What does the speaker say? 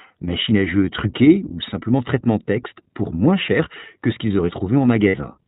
machine à jeux truquées ou simplement traitement de texte pour moins cher que ce qu'ils auraient trouvé en magasin.